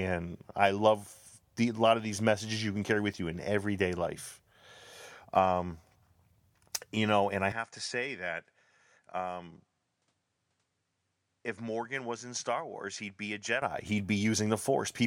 And I love the, a lot of these messages you can carry with you in everyday life. Um, you know, and I have to say that um, if Morgan was in Star Wars, he'd be a Jedi. He'd be using the Force. People